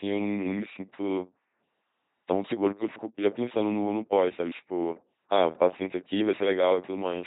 eu não, não me sinto tão seguro, porque eu fico já pensando no, no pós, sabe? Tipo, ah, eu passei nisso aqui, vai ser legal e tudo mais.